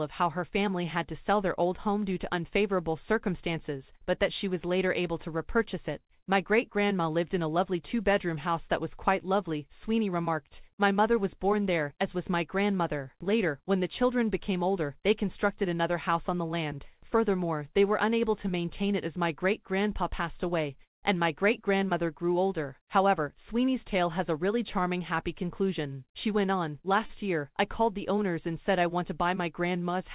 of how her family had to sell their old home due to unfavorable circumstances, but that she was later able to repurchase it. My great-grandma lived in a lovely two-bedroom house that was quite lovely, Sweeney remarked. My mother was born there, as was my grandmother. Later, when the children became older, they constructed another house on the land. Furthermore, they were unable to maintain it as my great-grandpa passed away, and my great-grandmother grew older. However, Sweeney's tale has a really charming happy conclusion. She went on, last year, I called the owners and said I want to buy my grandma's